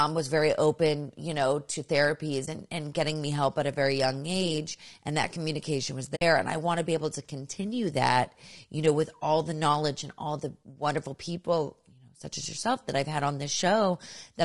mom was very open, you know, to therapies and, and getting me help at a very young age. And that communication was there. And I want to be able to continue that, you know, with all the knowledge and all the wonderful people, you know, such as yourself that I've had on this show, that